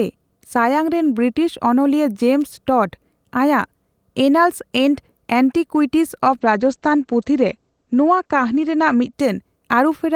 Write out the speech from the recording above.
ᱥᱟᱭᱟᱝ ᱨᱮᱱ ᱵᱨᱤᱴᱤᱥ ᱚᱱᱚᱞᱤᱭᱟᱹ James Tod ᱟᱭᱟᱜ 'annals and antiquities of Rajasthan' ᱯᱩᱛᱷᱤ ᱨᱮ ᱱᱚᱣᱟ ᱠᱟᱦᱱᱤ ᱨᱮᱱᱟᱜ ᱢᱤᱫᱴᱟᱝ ᱟᱹᱨᱩᱯᱷᱮᱨᱟ